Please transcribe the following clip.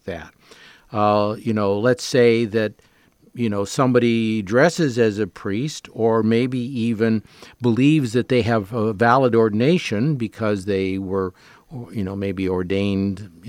that. Uh, you know, let's say that you know somebody dresses as a priest or maybe even believes that they have a valid ordination because they were you know maybe ordained